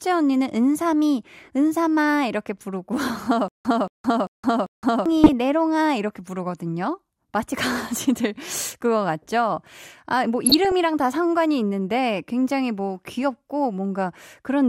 언니는 은삼이, 은삼아 이렇게 부르고, 내롱이, 내롱아 이렇게 부르거든요. 마치 강아지들 그거 같죠? 아, 뭐 이름이랑 다 상관이 있는데 굉장히 뭐 귀엽고 뭔가 그런